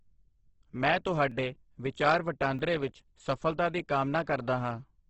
ਮੈਂ ਤੁਹਾਡੇ ਵਿਚਾਰ ਵਟਾਂਦਰੇ ਵਿੱਚ ਸਫਲ਼ਤਾ ਦੀ ਕਾਮਨਾ ਕਰਦਾ ਹਾਂ।